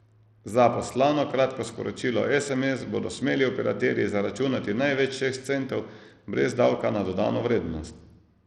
Za poslano kratko sporočilo sms bodo smeli operaterji zaračunati največ šest centov brez davka na dodano vrednost.